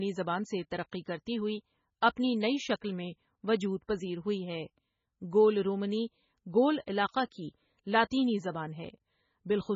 زبان سے ترقی کرتی ہوئی اپنی نئی شکل میں وجود پزیر ہوئی ہے گول رومنی گول علاقہ کی لاطینی زبان ہے